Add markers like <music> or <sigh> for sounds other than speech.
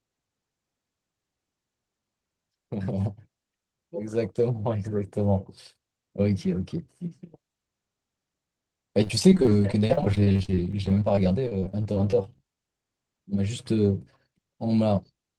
<laughs> Exactement, exactement. Ok, ok. Et tu sais que, que d'ailleurs, moi, j'ai j'ai- j'ai même pas regardé euh, Hunter x Hunter. On m'a juste. euh, on m'a,